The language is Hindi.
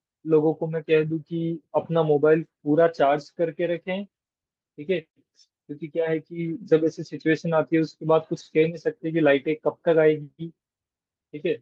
लोगों को मैं कह दूं कि अपना मोबाइल पूरा चार्ज करके रखें ठीक है क्योंकि क्या है कि जब ऐसी सिचुएशन आती है उसके बाद कुछ कह नहीं सकते कि लाइटें कब तक आएगी ठीक है